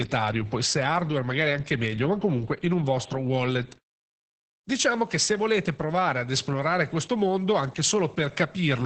proprietario, poi se hardware magari anche meglio, ma comunque in un vostro wallet. Diciamo che se volete provare ad esplorare questo mondo, anche solo per capirlo,